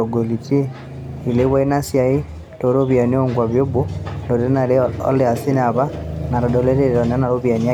otogiroitie eilepua ina siiai too ropiyiani oo nkwapi e boo o ntriolioni are, ore isiatin e apa netadoitie too nena ropiyiani